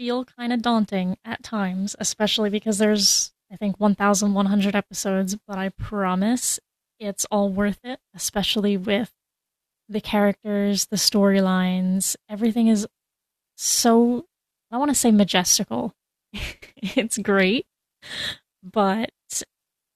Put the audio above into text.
feel kind of daunting at times, especially because there's, I think, 1,100 episodes, but I promise it's all worth it, especially with the characters, the storylines, everything is so I want to say majestical. it's great, but